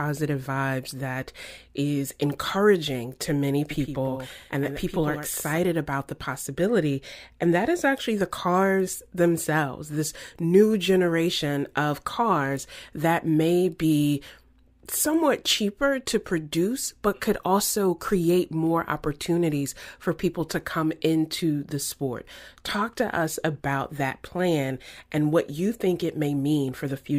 positive vibes that is encouraging to many people and that people are excited about the possibility. And that is actually the cars themselves, this new generation of cars that may be somewhat cheaper to produce, but could also create more opportunities for people to come into the sport. Talk to us about that plan and what you think it may mean for the future